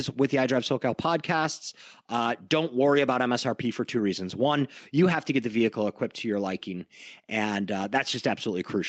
with the iDrive SoCal podcasts, uh, don't worry about MSRP for two reasons. One, you have to get the vehicle equipped to your liking, and uh, that's just absolutely crucial.